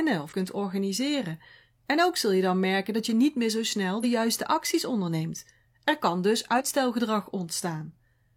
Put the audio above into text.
of kunt organiseren. En ook zul je dan merken dat je niet meer zo snel de juiste acties onderneemt. Er kan dus uitstelgedrag ontstaan.